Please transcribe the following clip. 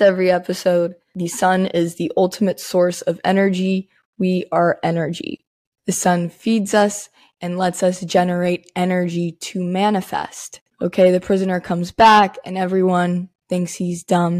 every episode? The sun is the ultimate source of energy. We are energy. The sun feeds us and lets us generate energy to manifest. Okay, the prisoner comes back, and everyone thinks he's dumb